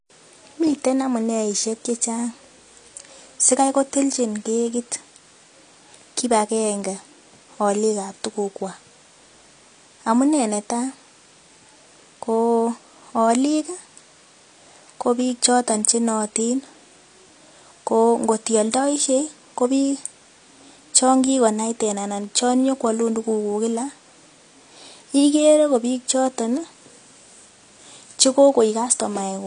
Miten amuneishek che chang sikai kotilchin kekit kipagenge olik ab tugukwak. Amune netai: ko olik ko biiik choton che nootin ko ngot ioldoishei ko biik chon kigonaiten anan ko biik chon nyo koalun tuguk kila igere ko biik choton che kogoik kastomaeguk.